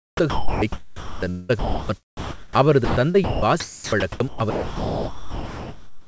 புத்தகங்கள் வைக்கப்பட்டிருந்த நூலகம் மற்றும் அவரது தந்தையின் வாசிப்புப் பழக்கம் அவருக்கு ஊட்டமளித்தது,